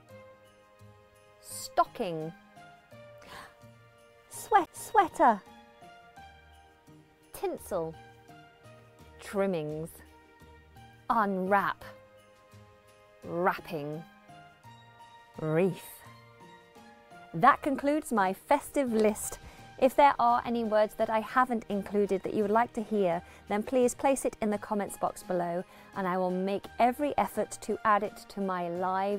Stocking. Sweater. Tinsel trimmings, unwrap, wrapping, wreath. That concludes my festive list. If there are any words that I haven't included that you would like to hear, then please place it in the comments box below and I will make every effort to add it to my live